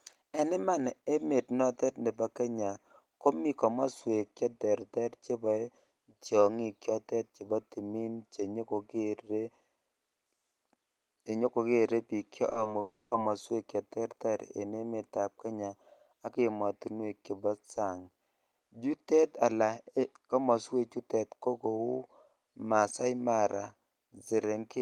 En iman emet notet nebo kenya komii komoswek cheterter cheboe tiong'ik chotet chenyo kokere biik cheyobu komoswek cheterter en emetab Kenya ak emotinwek chebo sang, yutet alaa komoswe chutet ko kou Maasai Mara, Serengeti,